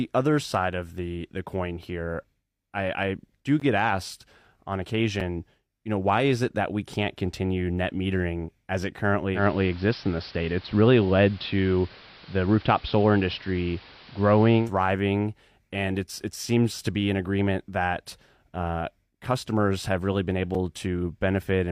the other side of the, the coin here, I, I do get asked on occasion, you know, why is it that we can't continue net metering as it currently exists in the state? It's really led to the rooftop solar industry growing and thriving. And it's it seems to be an agreement that uh, customers have really been able to benefit